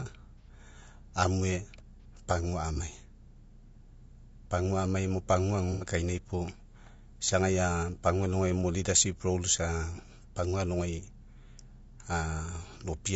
amue pagai amai. Pagua amai mo, pagua aguga kainai puo, isagai pagua alogai mo a pagua alogai, lopia